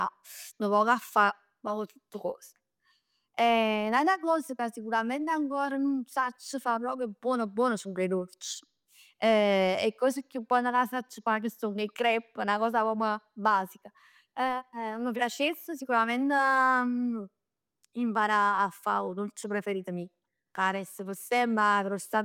nu poc a fa nu poc tutt cos. N'ata cos che sicurament ancora nun sacc fa proprj buon buon song 'e dolc. E cos chiù bon ca sacc fa, ca song 'e crepes, 'na cosa proprj basica. M' piacess sicurament 'a m' imparà 'a fa 'o dolce preferito mio. Ca resta p' semp 'a crostata